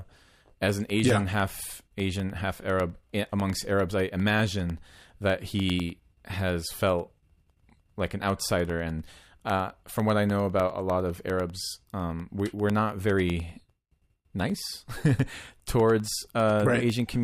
as an Asian yeah. half Asian, half Arab eh, amongst Arabs, I imagine that he has felt like an outsider. And uh, from what I know about a lot of Arabs, um, we, are not very nice towards uh, right. the Asian